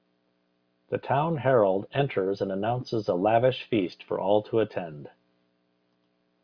The town Herald enters and announces a lavish feast for all to attend.